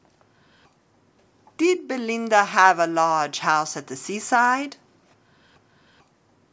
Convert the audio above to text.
Did Belinda have a large house at the seaside?